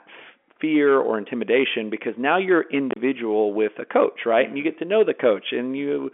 F- fear or intimidation because now you're individual with a coach, right? Mm-hmm. And you hmm. get to know the coach and you